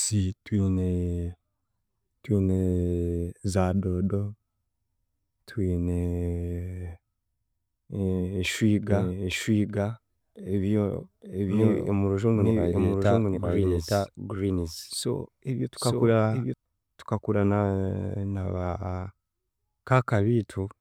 course twine twine za doodo, twine e- eshwiga ebyo ni omu rujungu nibabyeta greens, so ebyo tukakura tukakura na naba a- kaaka biitu